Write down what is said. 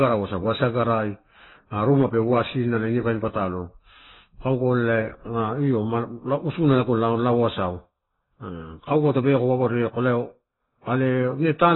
wasagi, asagarai ah ruma pa wasinoela ini kain patalo. kaukau ela na io, ma usuna ma lauasau. kaukau tape eko pauapado eko are ine tanela